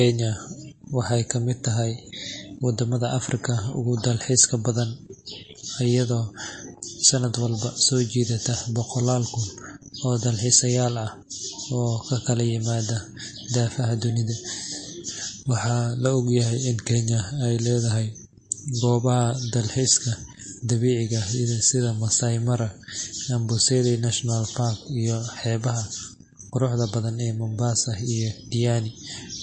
Kenya waxay ka mid tahay waddamada Afrika ugu dalxiiska badan, iyadoo sanad walba soo jiidata boqolaal kun oo dalxiisayaal ah oo ka kala yimaada daafaha dunida. Waxaa la og yahay in Kenya ay leedahay goobaha dalxiiska dabiiciga ah sida Maasai Mara, Amboseli National Park, iyo xeebaha quruxda badan ee Mombasa iyo Diani,